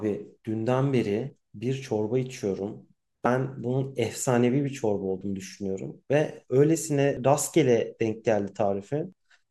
Abi dünden beri bir çorba içiyorum. Ben bunun efsanevi bir çorba olduğunu düşünüyorum. Ve öylesine rastgele denk geldi tarifi.